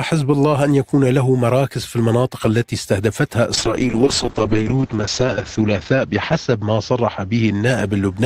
حزب الله ان يكون له مراكز في المناطق التي استهدفتها اسرائيل وسط بيروت مساء الثلاثاء بحسب ما صرح به النائب اللبناني